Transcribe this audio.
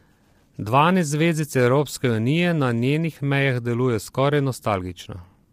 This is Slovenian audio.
Dvanajst zvezdic Evropske unije na njenih mejah deluje skoraj nostalgično.